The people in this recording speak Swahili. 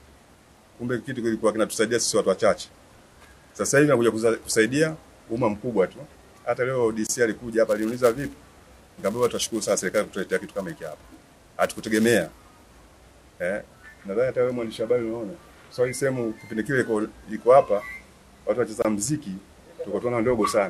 kumbe kitu kilikuwa kinatusaidia sisi watu wachache. Sasa hivi nakuja kusaidia umma mkubwa tu. Hata leo DC alikuja hapa, aliniuliza vipi, nikamwambia tutashukuru sana serikali kutuletea kitu kama hiki hapa, hatukutegemea eh. Nadhani hata wewe mwandishi habari unaona, so hii sehemu kipindi kile iko hapa watu wacheza mziki tulikuwa ndogo sana,